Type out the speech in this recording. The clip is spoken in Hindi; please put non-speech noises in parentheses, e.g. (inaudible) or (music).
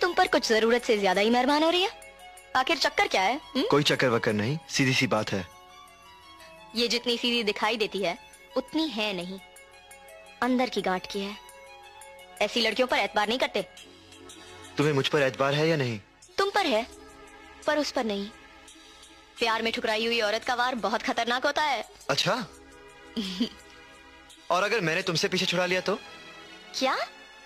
तुम पर कुछ जरूरत से ज्यादा ही मेहरबान हो रही है आखिर चक्कर क्या है हु? हम्म? कोई चक्कर वक्कर नहीं सीधी सी बात है ये जितनी सीधी दिखाई देती है उतनी है नहीं अंदर की गांठ की है ऐसी लड़कियों पर एतबार नहीं करते तुम्हें मुझ पर एतबार है या नहीं तुम पर है पर उस पर नहीं प्यार में ठुकराई हुई औरत का वार बहुत खतरनाक होता है अच्छा (laughs) और अगर मैंने तुमसे पीछे छुड़ा लिया तो क्या